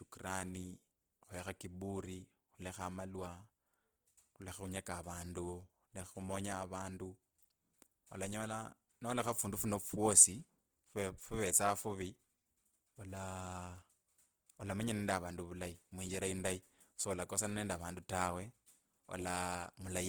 shukurani khulekha kiburi khulekha amalwa khulekha khunyeka avandu khulekha khumonya avandu olanyola nolekha fundu funo fwosi few fuvetsa furi ala olamenya nende avandu vulayi mwinjira indayi solakosana nende avandu tawe ola